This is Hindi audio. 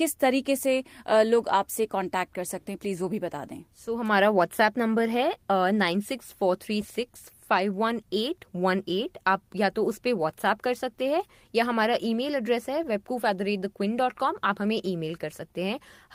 किस तरीके से लोग आपसे कॉन्टैक्ट कर सकते हैं प्लीज़ वो भी बता दें सो so, हमारा व्हाट्सएप नंबर है nine six four three six five one eight one eight आप या तो उस पर व्हाट्सएप कर सकते हैं या हमारा ई मेल एड्रेस है Webqoof at the rate the Quint dot com आप हमें ई मेल कर सकते हैं